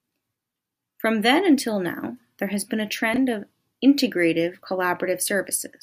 From then until now, there has been a trend of integrative collaborative services.